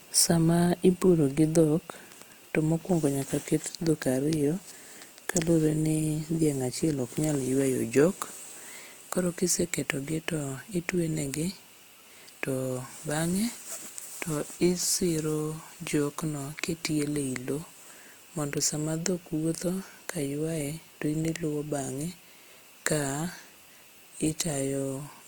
Sama ipuro gi dhok to mokwongo nyaka ket dhok ariyo kaluwre ni dhiang' achiel oknyal ywayo jok, koro kiseketogi to itwenegi to bang'e to isiro jokno kitiele e i lo mondo sama dhok wuotho ka ywaye to in iluwo bang'e ka itayogi